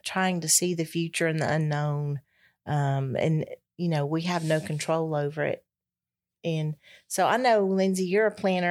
trying to see the future and the unknown. Um, and, you know, we have no control over it. And so I know, Lindsay, you're a planner